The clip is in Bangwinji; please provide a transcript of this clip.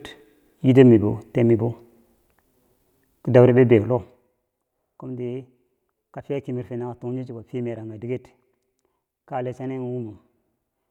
yitimibo tebmibo kom dobtende bibeyo loh kom ki kom fiya kemerofe na kom tung bibeyo fiye mereka diker kale chane